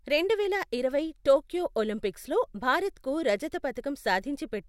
రెండు వేల ఇరవై టోక్యో ఒలింపిక్స్లో భారత్కు రజత పతకం సాధించి